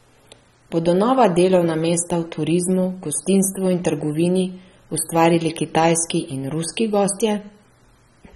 Bodo nova delovna mesta v turizmu, gostinstvu in trgovini ustvarili kitajski in ruski gostje?